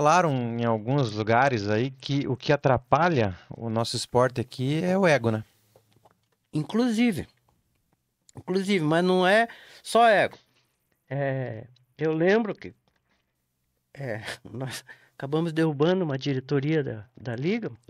falaram em alguns lugares aí que o que atrapalha o nosso esporte aqui é o ego, né? Inclusive. Inclusive, mas não é só ego. É, eu lembro que é, nós acabamos derrubando uma diretoria da, da Liga,